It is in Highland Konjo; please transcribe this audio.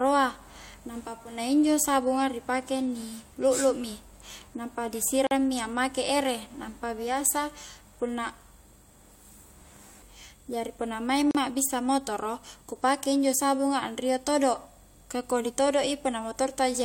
nampa punna injo sabunga ni pake ni luklu mi nampa disirang mi ammake ere, nampa biasa punna jari punna maing ma akbissa motoro ku pake injo sabunga anrio todo ka kodi todo i punna motor ta ji